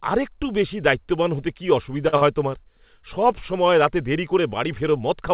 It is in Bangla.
আরেকটু বেশি দায়িত্ববান হতে কী অসুবিধা হয় তোমার? সবসময় রাতে দেরি করে বাড়ি ফেরো মদ